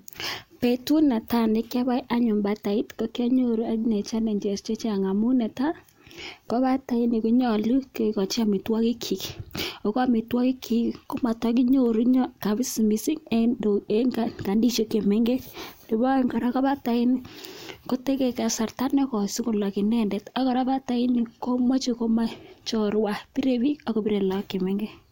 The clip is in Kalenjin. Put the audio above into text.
Betut netai ne kiboen anyun batait ko ki anyoru challenges chechang amun netai: ko bataini konyolu kigochi amitwogikyik, ago amitwogikyik komatokinyoru mising en kandiishek che mengech, nebo oeng kora ko batait koibe kasarta nekoi sikolok inendet ak kora bataini komoche komoe chorwa birebiik ak kobire lagok che mengech.